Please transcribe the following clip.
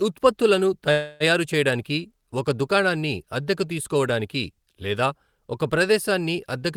ఉత్పత్తులను తయారు చేయడానికి ఒక దుకాణాన్ని అద్దెకు తీసుకోవడానికి లేదా ఒక ప్రదేశాన్ని అద్దెకు